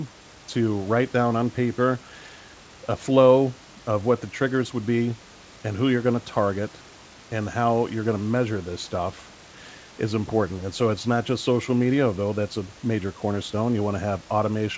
to write down on paper a flow of what the triggers would be and who you're going to target and how you're going to measure this stuff is important. And so it's not just social media, although that's a major cornerstone. You want to have automation